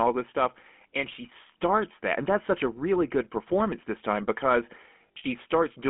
all this stuff. And she starts that. And that's such a really good performance this time because she starts doing